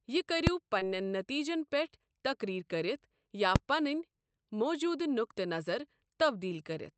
یہِ کٔرِو پنِنٮ۪ن نٔتیٖجَن پٮ۪ٹھ تقریر کٔرِتھ یا پنٕنۍ موٗجوٗدٕ نقطہٕ نظر تبدیٖل کٔرِتھ۔